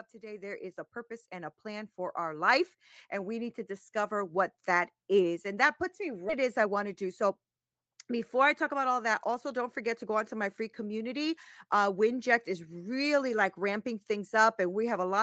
up today, there is a purpose and a plan for our life, and we need to discover what that is. And that puts me right it is I want to do. So, before I talk about all that, also don't forget to go onto my free community. Uh, Winject is really like ramping things up, and we have a lot